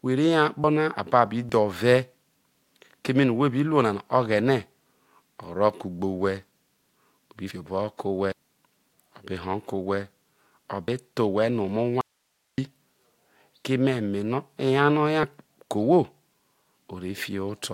where yo akpona ababo idhoue keme no whe bru onanu oghene o rro kugbe owhe, o bifio bo ho ke̱ owhe, be hoo ke̱ owhe, obe tho owhe no omanwo keme o to